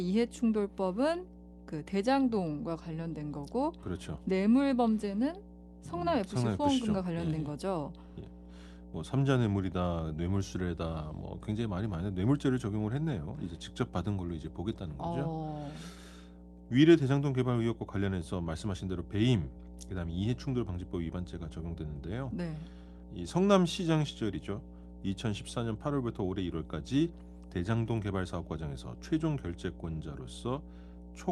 이해충돌법은 그 대장동과 관련된 거고, 그렇죠. 뇌물 범죄는 성남 음, FC 성 후원금과 관련된 예, 예. 거죠. 예. 뭐 삼자 뇌물이다, 뇌물수레다, 뭐 굉장히 말이 많은 뇌물죄를 적용을 했네요. 이제 직접 받은 걸로 이제 보겠다는 거죠. 어. 위례 대장동 개발 의혹과 관련해서 말씀하신 대로 배임 그다음에 이해충돌방지법 위반죄가 적용되는데요. 네. 이 성남시장 시절이죠. 2014년 8월부터 올해 1월까지 대장동 개발 사업 과정에서 최종 결재권자로서 초과